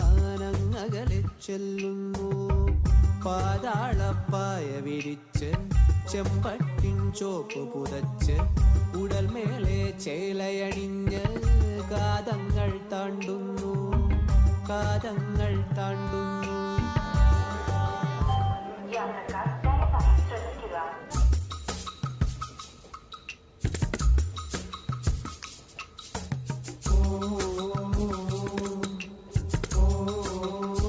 ഞാനങ്ങകലെ ചെല്ലുന്നു പാതാളപ്പായ വിരിച്ച് ചെമ്പട്ടിൻ ചോപ്പ് പുതച്ച് ഉടൽ മേലെ ചേലയണിഞ്ഞ് കാതങ്ങൾ താണ്ടുന്നു കാതങ്ങൾ താണ്ടുന്നു